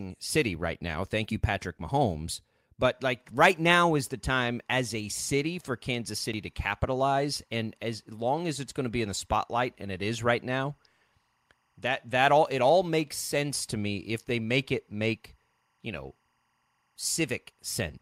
city right now. Thank you, Patrick Mahomes. But like right now is the time as a city for Kansas City to capitalize. And as long as it's going to be in the spotlight, and it is right now, that that all it all makes sense to me if they make it make, you know, civic sense